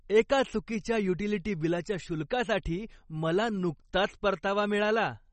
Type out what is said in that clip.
एका चुकीच्या युटिलिटी बिलाच्या शुल्कासाठी मला नुकताच परतावा मिळाला.